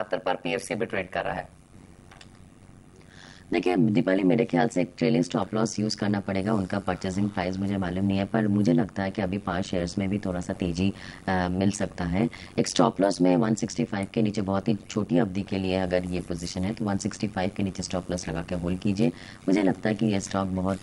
पर पीएफसी भी ट्रेड कर रहा है देखिए दीपाली मेरे ख्याल से एक ट्रेलिंग स्टॉप लॉस यूज़ करना पड़ेगा उनका परचेजिंग प्राइस मुझे मालूम नहीं है पर मुझे लगता है कि अभी पाँच शेयर्स में भी थोड़ा सा तेज़ी मिल सकता है एक स्टॉप लॉस में 165 के नीचे बहुत ही छोटी अवधि के लिए अगर ये पोजीशन है तो 165 के नीचे स्टॉप लॉस लगा के होल्ड कीजिए मुझे लगता है कि यह स्टॉक बहुत